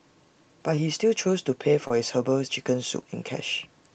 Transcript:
but he still chose to pay for his Herbal Chicken Soup in cash